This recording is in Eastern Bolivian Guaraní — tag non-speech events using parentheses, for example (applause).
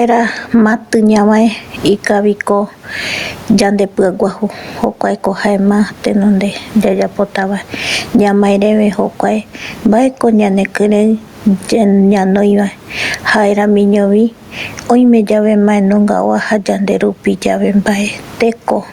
mati ñavae ikaviko yandepiaguaju jokuako jae má tenonde yayapotava ñamereve jokuae mbaeko ñanekirei (hesitation) ñanoiva jaeramiñovi oime yave mbae nunga oaja yanderupiyave mbae teko